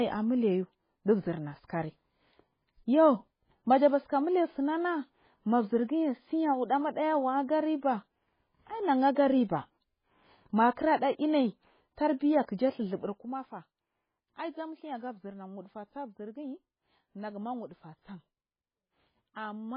aiy dizirinatsikari yuu majanata batsi mule tsinana mazirgi tsiya wuds mad a a waga riba a inafunyarib a makra ɗhuuda inantarbiyaki ta tsuzubu kumafa aiy zamutsu yi agazirna wuɗufu a sann ammah